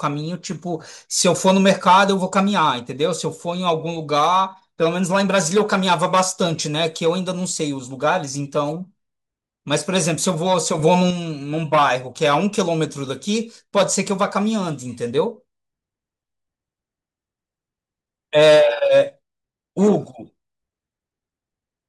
caminho, tipo, se eu for no mercado, eu vou caminhar, entendeu? Se eu for em algum lugar, pelo menos lá em Brasília eu caminhava bastante, né? Que eu ainda não sei os lugares, então. Mas, por exemplo, se eu vou, se eu vou num, num bairro que é a um quilômetro daqui, pode ser que eu vá caminhando, entendeu? Hugo,